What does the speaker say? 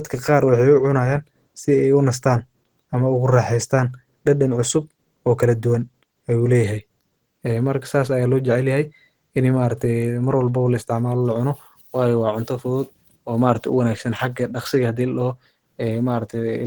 dadka qaar u xeeb cunayaan si ay una istaan ama ogolaan haystaan dhadhan cusub oo kala duwan ay ula yahay. Ee marka saas ayaa loo jecliyay inay ma arti marwal boow la isticmaalno lucuno waayo wacno fudud oo ma artii ugu naaxidhan xagga dhakhso ah dil loo, ee ma artii